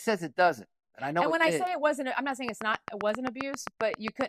says it doesn't, and I know. And when I say it wasn't, I'm not saying it's not. It wasn't abuse, but you couldn't